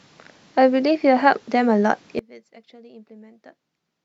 I believe it'll help them A lot if it's actually implemented